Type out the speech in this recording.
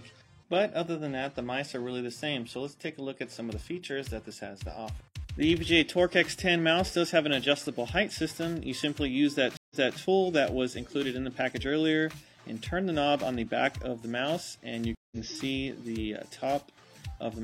But other than that, the mice are really the same, so let's take a look at some of the features that this has to offer. The EVGA TORQ X10 mouse does have an adjustable height system. You simply use that tool that was included in the package earlier and turn the knob on the back of the mouse and you can see the uh, top of the